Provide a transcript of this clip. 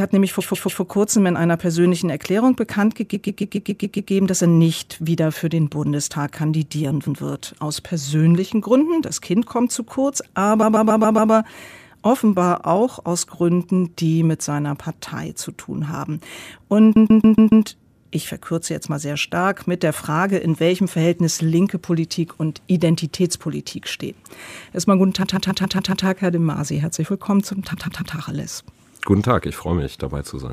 hat nämlich vor kurzem in einer persönlichen Erklärung bekannt gegeben, dass er nicht wieder für den Bundestag kandidieren wird. Aus persönlichen Gründen, das Kind kommt zu kurz, aber offenbar auch aus Gründen, die mit seiner Partei zu tun haben. Und ich verkürze jetzt mal sehr stark, mit der Frage, in welchem Verhältnis linke Politik und Identitätspolitik stehen. Erstmal guten Tag, Herr de Masi. Herzlich willkommen zum Tacheles. Guten Tag, ich freue mich, dabei zu sein.